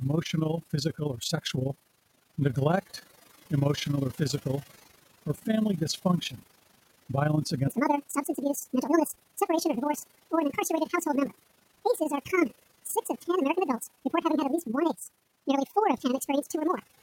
emotional, physical, or sexual, neglect, emotional or physical, or family dysfunction, violence against a mother, substance abuse, mental illness, separation or divorce, or an incarcerated household member. ACEs are common. Six of 10 American adults report having had at least one ACE. Nearly four of 10 experienced two or more,